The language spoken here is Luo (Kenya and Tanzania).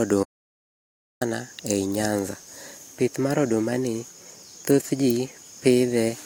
oduma sana ei nyanza. Pith mar odumani thoth jii pidhe